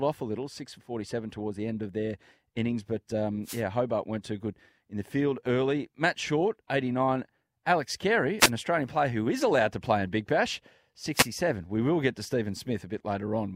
off a little, 6 for 47 towards the end of their innings. But um, yeah, Hobart weren't too good in the field early. Matt Short, 89. Alex Carey, an Australian player who is allowed to play in Big Bash, 67. We will get to Stephen Smith a bit later on